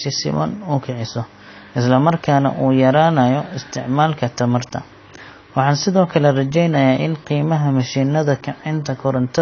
si siman u kiciso, isla markaana uu yaraanayo isticmaalka tamarta. Waxaan sidoo kale rajeynayaa in qiimaha mishiinnada kicinta korontadu